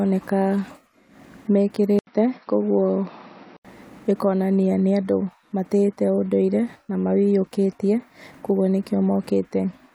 maroneka mekĩrĩte. Koguo ĩkonania nĩ andũ matĩĩte ũndũire, na maũiyũkĩtie, koguo nĩkĩo mokĩte